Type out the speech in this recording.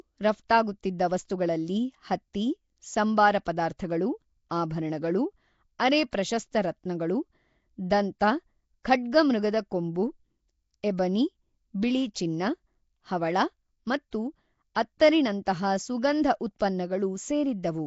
ರಫ್ತಾಗುತ್ತಿದ್ದ ವಸ್ತುಗಳಲ್ಲಿ ಹತ್ತಿ, ಸಂಬಾರ ಪದಾರ್ಥಗಳು, ಆಭರಣಗಳು, ಅರೆ-ಪ್ರಶಸ್ತ ರತ್ನಗಳು, ದಂತ, ಖಡ್ಗಮೃಗದ ಕೊಂಬು, ಎಬನಿ, ಬಿಳಿ ಚಿನ್ನ, ಹವಳ ಮತ್ತು ಅತ್ತರಿನಂತಹ ಸುಗಂಧ ಉತ್ಪನ್ನಗಳು ಸೇರಿದ್ದವು.